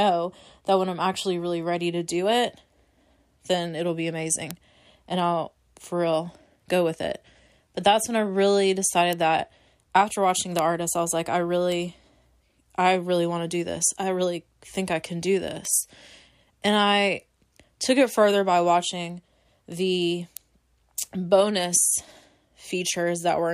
know that when I'm actually really ready to do it, then it'll be amazing. And I'll, for real, go with it. But that's when I really decided that after watching The Artist, I was like, I really, I really want to do this. I really think I can do this. And I took it further by watching the bonus features that were